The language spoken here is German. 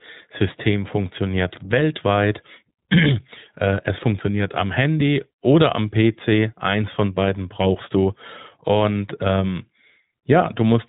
System funktioniert weltweit. Äh, es funktioniert am Handy oder am PC. Eins von beiden brauchst du. Und ähm, ja, du musst